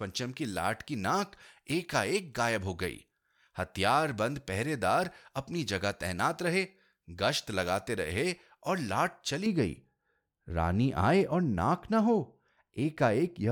पंचम की लाट की नाक एकाएक गायब हो गई हथियार बंद पहरेदार अपनी जगह तैनात रहे गश्त लगाते रहे और लाट चली गई रानी आए और नाक ना हो एकाएक यह